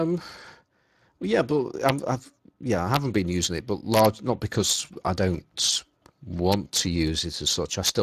Um, yeah, but i have yeah I haven't been using it, but large not because I don't want to use it as such. I still